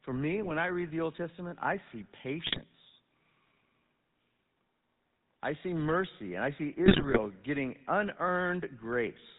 For me, when I read the Old Testament, I see patience. I see mercy, and I see Israel getting unearned grace.